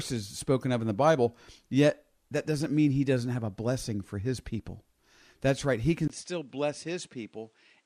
curses spoken of in the Bible, yet that doesn't mean he doesn't have a blessing for his people. That's right, he can still bless his people.